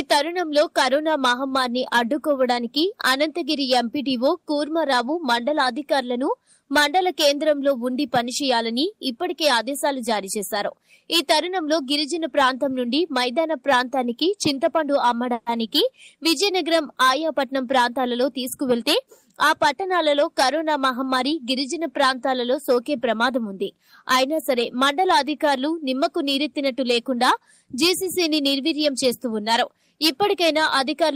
తరుణంలో కరోనా మహమ్మారిని అడ్డుకోవడానికి అనంతగిరి ఎంపీడీఓ కూర్మారావు మండలాధికారులను మండల కేంద్రంలో ఉండి పనిచేయాలని ఇప్పటికే ఆదేశాలు జారీ చేశారు ఈ తరుణంలో గిరిజన ప్రాంతం నుండి మైదాన ప్రాంతానికి చింతపండు అమ్మడానికి విజయనగరం ఆయాపట్నం ప్రాంతాలలో తీసుకువెళ్తే ఆ పట్టణాలలో కరోనా మహమ్మారి గిరిజన ప్రాంతాలలో సోకే ప్రమాదం ఉంది అయినా సరే మండల అధికారులు నిమ్మకు నీరెత్తినట్టు లేకుండా జీసీసీని నిర్వీర్యం చేస్తూ ఉన్నారు ఇప్పటికైనా అధికారులు